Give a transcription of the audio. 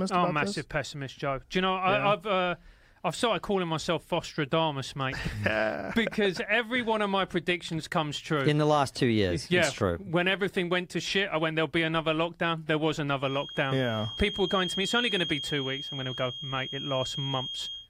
I'm oh, a massive this? pessimist, Joe. Do you know I, have uh, I've started calling myself Fostradamus, mate, because every one of my predictions comes true. In the last two years, yeah, it's true. When everything went to shit, I went, there'll be another lockdown. There was another lockdown. Yeah. People were going to me, it's only going to be two weeks. I'm going to go, mate, it lasts months